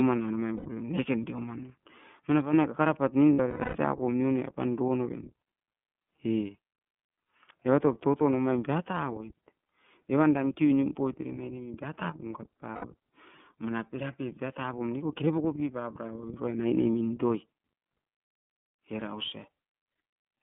noan tan no tan